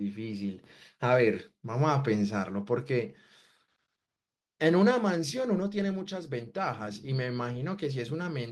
difícil. A ver, vamos a pensarlo porque... En una mansión uno tiene muchas ventajas y me imagino que si es una, men-